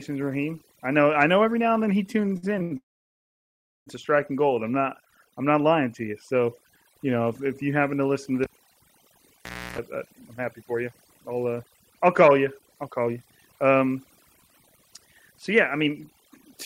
Raheem. I know I know every now and then he tunes in to Striking Gold. I'm not I'm not lying to you. So, you know, if, if you happen to listen to am happy for you. I'll uh, I'll call you. I'll call you. Um, so yeah, I mean, to